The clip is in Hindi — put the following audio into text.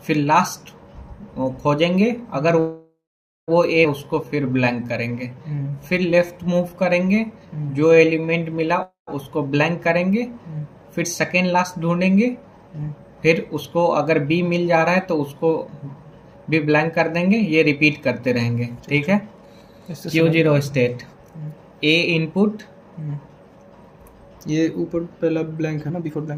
फिर लास्ट खोजेंगे अगर वो ए उसको फिर ब्लैंक करेंगे फिर लेफ्ट मूव करेंगे जो एलिमेंट मिला उसको ब्लैंक करेंगे फिर सेकेंड लास्ट ढूंढेंगे फिर उसको अगर बी मिल जा रहा है तो उसको भी ब्लैंक कर देंगे ये रिपीट करते रहेंगे ठीक है Q zero state A input ये ऊपर पहला ब्लैंक है ना बिफोर ब्लैंक